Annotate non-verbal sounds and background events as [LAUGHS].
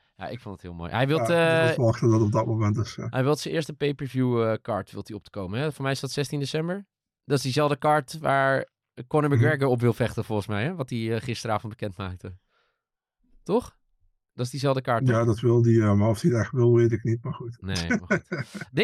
Ja, ik vond het heel mooi. Hij wil ja, uh, dat, dat op dat moment Ja. Hij wil zijn eerste pay-per-view eh, kaart wilt hij op te komen. Hè? Voor mij is dat 16 december. Dat is diezelfde kaart waar Conor mhm. McGregor op wil vechten, volgens mij. Hè? Wat hij eh, gisteravond bekend maakte. Toch? Dat is diezelfde kaart. Ja, dat wil hij. Eh, maar of hij dat wil, weet ik niet. Maar goed. Nee, [LAUGHS] maar goed. Denk